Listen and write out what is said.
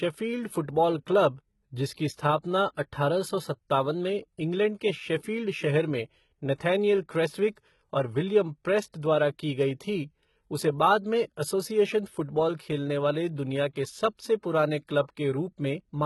Sheffield football club, जिसकी स्थापना अठारह सौ सत्तवन में इंग्लैंड के शेफ़ील्ड शहर में नथानिएल क्रेसविक और विलियम प्रेस्ट द्वारा की गई थी, उसे बाद में एसोसिएशन फ़ुटबॉल खेलने वाले दुनिया के सबसे पुराने क्लब के रूप में